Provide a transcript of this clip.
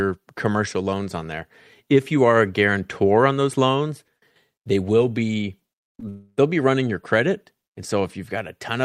your commercial loans on there. If you are a guarantor on those loans, they will be they'll, they'll be running your credit and so if you've got a ton